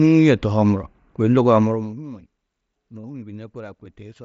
nûŋie tohoo muro, kôi luga-ã muro mûhumma, mûhum gunnó korã kôi to hi su